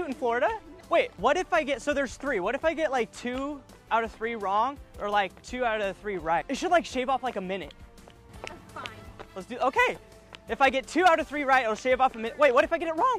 in Florida? Wait, what if I get, so there's three. What if I get like two out of three wrong or like two out of three right? It should like shave off like a minute. That's fine. Let's do, okay. If I get two out of three right, it'll shave off a minute. Wait, what if I get it wrong?